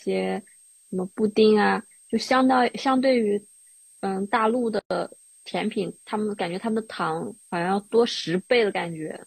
些什么布丁啊，就相当相对于嗯大陆的甜品，他们感觉他们的糖好像要多十倍的感觉，